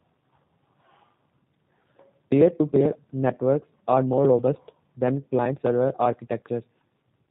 Peer-to-peer networks are more robust than client-server architectures.